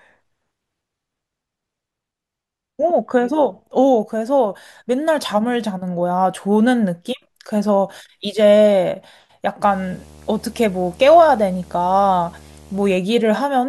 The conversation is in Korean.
어, 그래서, 어, 그래서 맨날 잠을 자는 거야. 조는 느낌? 그래서 이제 약간 어떻게 뭐 깨워야 되니까 뭐 얘기를 하면은